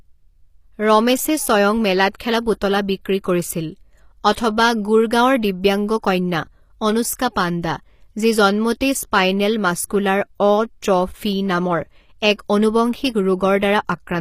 ৰমেশে স্বয়ং মেলাত খেলা পুতলা বিক্ৰী কৰিছিল অথবা গুড়গাঁৱৰ দিব্যাংগ কন্যা অনুষ্কা পাণ্ডা, যি জন্মতেই spinal muscular atrophy নামৰ এক অনুবংশিক ৰোগৰ দ্বাৰা